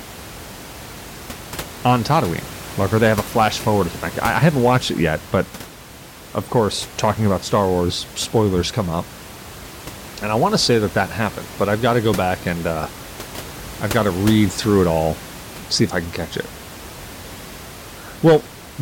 on Tatooine, like or they have a flash forward or something. I, I haven't watched it yet, but of course, talking about Star Wars, spoilers come up, and I want to say that that happened, but I've got to go back and uh, I've got to read through it all, see if I can catch it. Well,